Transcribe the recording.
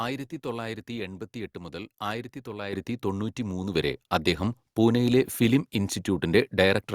ആയിരത്തി തൊള്ളായിരത്തി എൺപത്തെട്ട് മുതൽ ആയിരത്തി തൊള്ളായിരത്തി തൊണ്ണൂറ്റിമൂന്ന് വരെ, അദ്ദേഹം പൂനെയിലെ ഫിലിം ഇൻസ്റ്റിറ്റ്യൂട്ടിൻ്റെ ഡയറക്ടറായിരുന്നു.